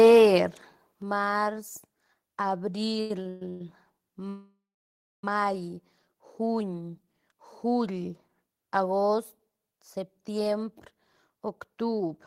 febrer, mars, abril, may, juin, juil, agost, septiembr, octubr,